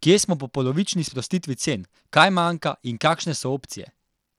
Kje smo po polovični sprostitvi cen, kaj manjka in kakšne so opcije?